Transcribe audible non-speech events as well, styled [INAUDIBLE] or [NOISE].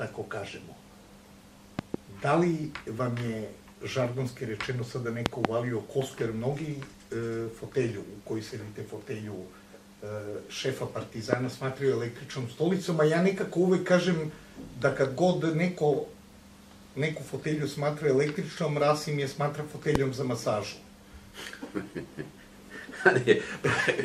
tako kažemo. Da li vam je žargonski rečeno sada neko uvalio kosku, jer mnogi e, fotelju u koji sedite fotelju E, šefa Partizana smatraju električnom stolicom, a ja nekako uvek kažem da kad god neko neku fotelju smatra električnom, Rasim je smatra foteljom za masažu. [LAUGHS] ne,